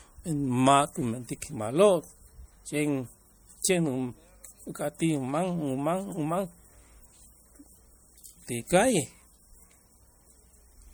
ma' kimentik ma'lo' chen chen u- uk'atij man uman uman ti calle.